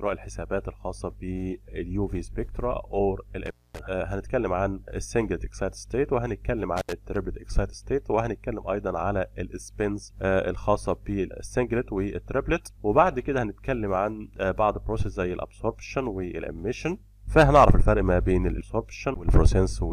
إجراء الحسابات الخاصة باليو في سبيكترا أور الإميشن هنتكلم عن Single إكسايت ستيت وهنتكلم التربلت إكسايت ستيت وهنتكلم أيضا على السبينز آه، الخاصة بالسنجلت والتريبلت وبعد كده هنتكلم عن بعض بروسيس زي الأبسوربشن والإميشن فهنعرف الفرق ما بين الابسوربشن والفلوسنس